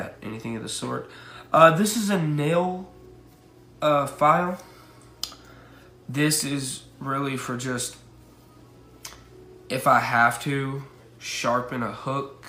that, anything of the sort. Uh, this is a nail uh, file. This is really for just if I have to sharpen a hook